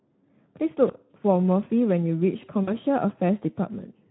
please look for Murphy when you reach Commercial Affairs Department